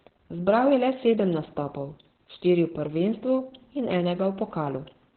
Zbral je le sedem nastopov, štiri v prvenstvu in enega v pokalu.